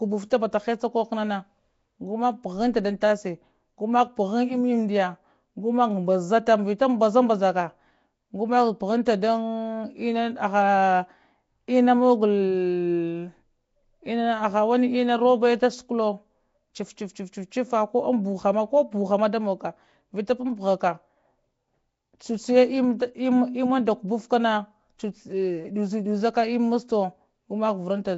kubuffta batta hessa koh ghakana gumak pahanta dan tashan gumak pahan emmi amdiya gu mak mɓazata vita mbaza mɓazaka gumak pahanta ɗan inna aha wani inna maggol inna robbe tasukelowo chifchicchifa koh an buha koh buha ma da manka vita pangaha ka chuchiya emmi da kublaffa na dizudiza ka emmi masste gumak karanta